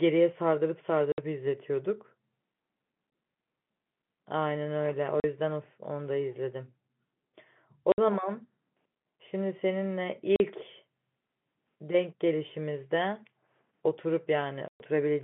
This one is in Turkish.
geriye sardırıp sardırıp izletiyorduk. Aynen öyle. O yüzden of, onu da izledim. O zaman şimdi seninle ilk denk gelişimizde oturup yani oturabileceğimiz